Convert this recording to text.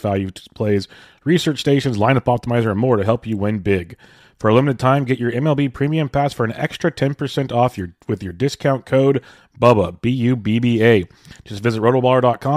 value plays, research stations, lineup optimizer, and more to help you win big. For a limited time, get your MLB Premium Pass for an extra 10% off your with your discount code BUBBA, B U B B A. Just visit rotoballer.com,